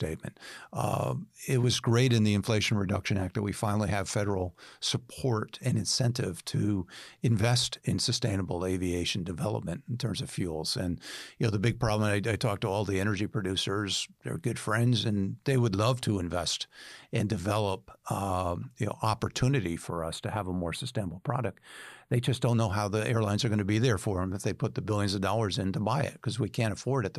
statement. Uh, it was great in the Inflation Reduction Act that we finally have federal support and incentive to invest in sustainable aviation development in terms of fuels. And you know the big problem I, I talked to all the energy producers, they're good friends, and they would love to invest and develop um, you know, opportunity for us to have a more sustainable product. They just don't know how the airlines are going to be there for them if they put the billions of dollars in to buy it because we can't afford it. The